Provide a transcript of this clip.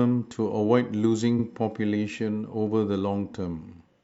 to avoid losing population over the long term